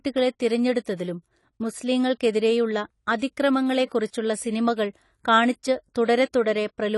ആൺകുട്ടികളെ തിരഞ്ഞെടുത്തതിലും മുസ്ലീങ്ങൾക്കെതിരെയുള്ള അതിക്രമങ്ങളെക്കുറിച്ചുള്ള സിനിമകൾ കാണിച്ചു തുടരെത്തുടരെ